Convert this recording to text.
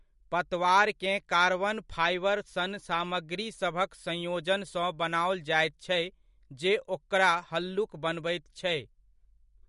पतवारकेँ carbon fibre सन सामग्रीसभक संयोजनसँ बनाओल जायत छै जे ओकरा हल्लुक बनबैत छै।